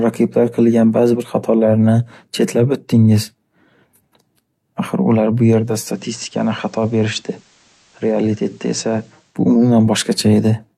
raqiblar qilgan ba’zi bir xatolarno chetlab o’tdingiz. Axir ular bu yerda statistikani xato berishdi. Realitetda esa bu umuman boshqacha edi.